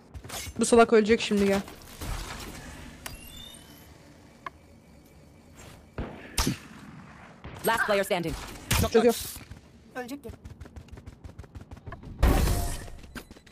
Bu salak ölecek şimdi gel. Last player standing. Çözüyor. Ölecek ki.